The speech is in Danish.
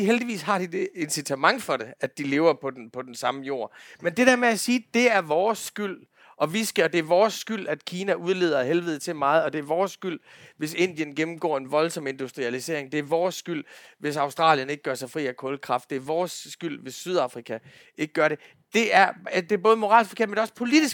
heldigvis har de det incitament for det, at de lever på den, på den samme jord. Men det der med at sige, det er vores skyld, og vi skal, og det er vores skyld, at Kina udleder helvede til meget, og det er vores skyld, hvis Indien gennemgår en voldsom industrialisering. Det er vores skyld, hvis Australien ikke gør sig fri af kulkraft. Det er vores skyld, hvis Sydafrika ikke gør det. Det er, det er både moralsk forkert, men det er også politisk